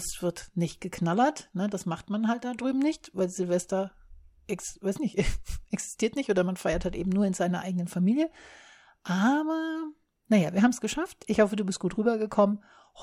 wird nicht geknallert. Ne, das macht man halt da drüben nicht, weil Silvester ex, weiß nicht, existiert nicht oder man feiert halt eben nur in seiner eigenen Familie. Aber naja, wir haben es geschafft. Ich hoffe, du bist gut rübergekommen.